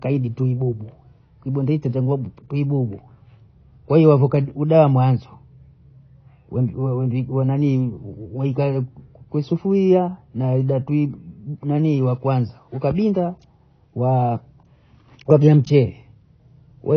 kaidi tui bubu, kibondei chachagua tui bubu, kwa hiyo wavokadi uda wa mwanzo, waika kuisufulia na waida twi nanii wa kwanza, ukabinda wa- wogea mcheye, we